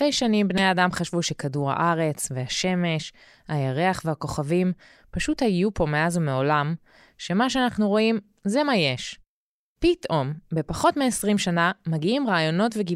שנים בני אדם חשבו שכדור הארץ והשמש, הירח והכוכבים פשוט היו פה מאז ומעולם, שמה שאנחנו רואים זה מה יש, פתאום, בפחות מ-20 שנה, מגיעים רעיונות